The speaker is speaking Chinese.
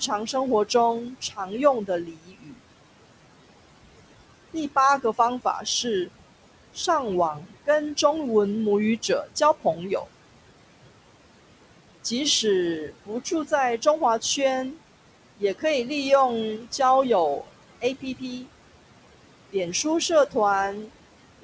常生活中常用的俚语。第八个方法是上网跟中文母语者交朋友，即使不住在中华圈。也可以利用交友 APP、脸书社团、